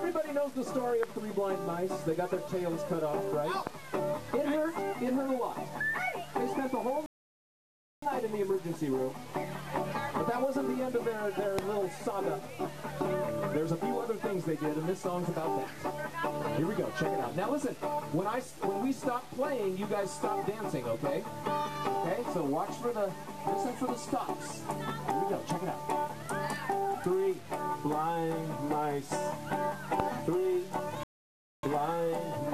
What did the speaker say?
everybody knows the story of three blind mice. They got their tails cut off, right? It hurt. It hurt a lot. They spent the whole night in the emergency room. But that wasn't the end of their, their little saga. There's a few other things they did, and this song's about that. Here we go. Check it out. Now listen, when I when we stop playing, you guys stop dancing, okay? Okay. So watch for the listen for the stops. Here we go. Check it out. Three blind mice. Three blind